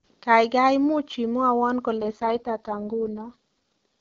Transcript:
Gaigai muuch imwowon kole sait hata nguno